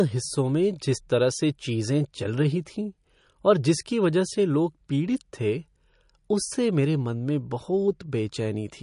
हिस्सों में जिस तरह से चीजें चल रही थीं और जिसकी वजह से लोग पीड़ित थे, उससे मेरे मन में बहुत बेचैनी